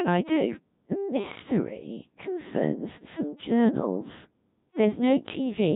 I do. The mystery concerns some journals. There's no TV